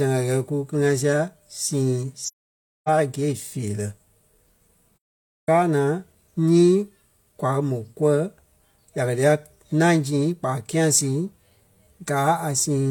sɛŋ a gɛɛ kú kili-ŋa sia sîi káa gîe feerɛ. káa naa nyii kwa mò kûa ya kɛ̀ díyɛ ńâŋ sîi kpaa can sîi gaa a sîi